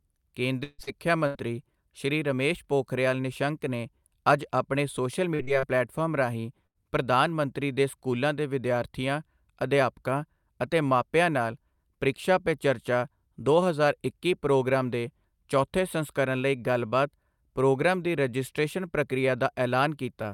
ਕੇਂਦਰੀ ਸਿੱਖਿਆ ਮੰਤਰੀ ਸ਼੍ਰੀ ਰਮੇਸ਼ ਪੋਖਰਿਯਾਲ ਨਿਸ਼ੰਕ ਨੇ ਅੱਜ ਆਪਣੇ ਸੋਸ਼ਲ ਮੀ਼ਡੀਆ ਪਲੇਟਫਾਰਮ ਰਾਹੀਂ ਪ੍ਰਧਾਨ ਮੰਤਰੀ ਦੇ ਸਕੂਲਾਂ ਦੇ ਵਿਦਿਆਰਥੀਆਂ, ਅਧਿਆਪਕਾਂ ਅਤੇ ਮਾਪਿਆਂ ਨਾਲ ਪ੍ਰੀਕਸ਼ਾ ਪੇ ਚਰਚਾ ਦੋ ਹਜ਼ਾਰ ਇੱਕੀ ਪ੍ਰੋਗਰਾਮ ਦੇ ਚੋਥੇ ਸੰਸਕਰਨ ਲਈ ਗੱਲਬਾਤ ਪ੍ਰੋਗਰਾਮ ਦੀ ਰਜਿਸਟ੍ਰੇਸ਼ਨ ਪ੍ਰਕ੍ਰਿਆ ਦਾ ਐਲਾਨ ਕੀਤਾ।